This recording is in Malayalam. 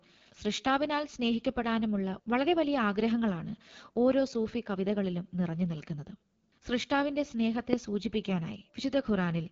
സൃഷ്ടാവിനാൽ സ്നേഹിക്കപ്പെടാനുമുള്ള വളരെ വലിയ ആഗ്രഹങ്ങളാണ് ഓരോ സൂഫി കവിതകളിലും നിറഞ്ഞു നിൽക്കുന്നത് സൃഷ്ടാവിൻ്റെ സ്നേഹത്തെ സൂചിപ്പിക്കാനായി വിശുദ്ധ ഖുറാനിൽ